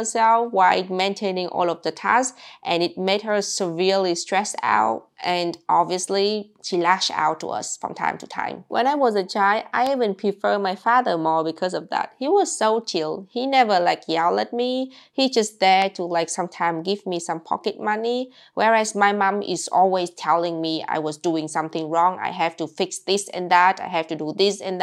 herself while maintaining all of the tasks and it made her severely stressed out and obviously she lashed out to us from time to time. When I was a child, I even preferred my father more because of that. He was so chill. He never like yelled at me. He just there to like sometimes give me some pocket money. Whereas my mom is always telling me I was doing something wrong. I have to fix this and that. I have to do this and